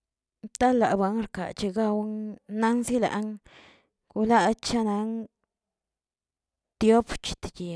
talaban xkachegao nazilan wlachanan tiop chitgui